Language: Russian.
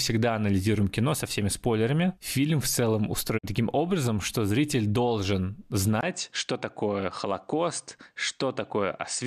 всегда анализируем кино со всеми спойлерами. Фильм в целом устроен таким образом, что зритель должен знать, что такое Холокост, что такое